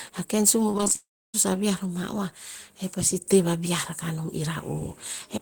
a ken subumoah si vasus aviah ro ma oah, epasi te vaviah rakah nom ira'u. E